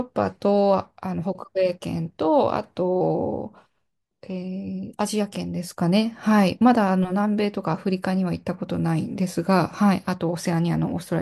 ッパと、ああの北米圏と、あと、えーアジア圏ですかね。はい。まだあの南米とかアフリカには行ったことないんですが、はい。あとオセアニアのオーストラ